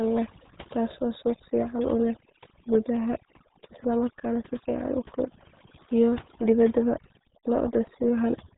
leh taas oo suuq fiican ku leh gudaha iyo dibadda lo’da sahiwal